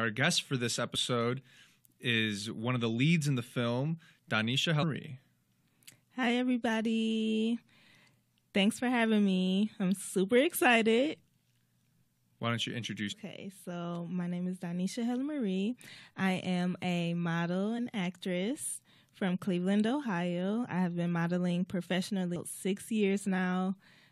our guest for this episode is one of the leads in the film, Donesha Hella Marie. Hi, everybody. Thanks for having me. I'm super excited. Why don't you introduce Okay, so my name is Donesha Helen Marie. I am a model and actress from Cleveland, Ohio. I have been modeling professionally six years now.